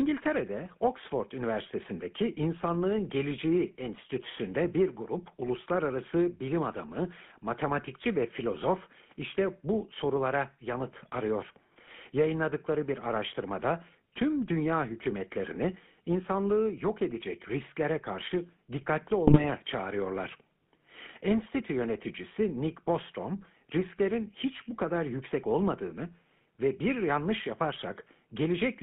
İngiltere'de Oxford Üniversitesi'ndeki İnsanlığın Geleceği Enstitüsü'nde bir grup uluslararası bilim adamı, matematikçi ve filozof işte bu sorulara yanıt arıyor. Yayınladıkları bir araştırmada tüm dünya hükümetlerini insanlığı yok edecek risklere karşı dikkatli olmaya çağırıyorlar. Enstitü yöneticisi Nick Bostrom risklerin hiç bu kadar yüksek olmadığını ve bir yanlış yaparsak gelecek